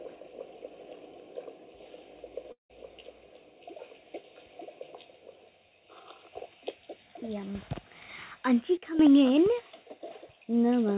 coming in. No,